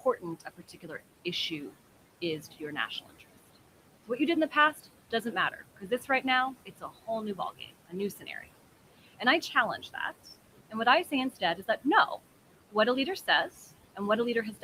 important a particular issue is to your national interest. So what you did in the past doesn't matter because this right now, it's a whole new ballgame, a new scenario. And I challenge that. And what I say instead is that no, what a leader says and what a leader has done in